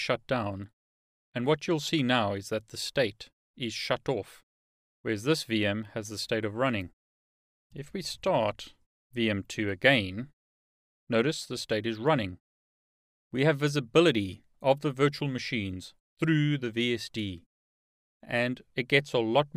shut down, and what you'll see now is that the state is shut off, whereas this VM has the state of running. If we start VM2 again, notice the state is running. We have visibility of the virtual machines through the VSD, and it gets a lot